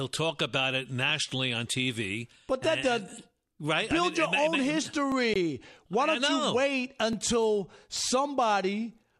talk about it nationally on TV. But that does right. Build I mean, your own history. Why don't you wait until somebody